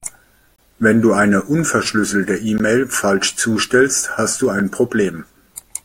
Wenn du eine unverschlüsselte E-Mail falsch zustellst, hast du ein Problem.